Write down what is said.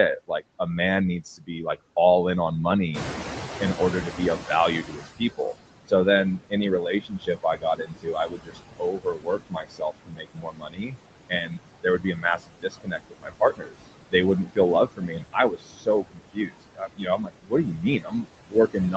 like a man needs to be like all in on money in order to be of value to his people. So then any relationship I got into, I would just overwork myself to make more money and there would be a massive disconnect with my partners. They wouldn't feel love for me. And I was so confused. you know, I'm like, what do you mean? I'm working nonstop